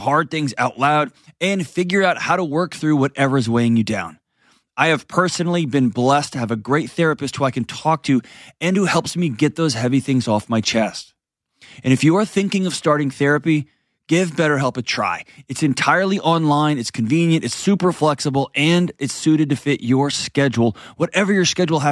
hard things out loud, and figure out how to work through whatever is weighing you down. I have personally been blessed to have a great therapist who I can talk to and who helps me get those heavy things off my chest. And if you are thinking of starting therapy, give BetterHelp a try. It's entirely online, it's convenient, it's super flexible, and it's suited to fit your schedule, whatever your schedule